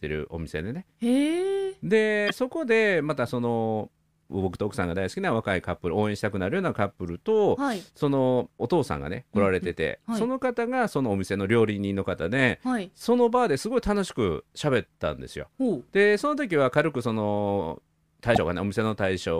るお店でね。でそこでまたその僕と奥さんが大好きな若いカップル応援したくなるようなカップルと、はい、そのお父さんがね来られてて、うんうんはい、その方がそのお店の料理人の方で、はい、そのバーですごい楽しく喋ったんですよ。でその時は軽くその大将がねお店の大将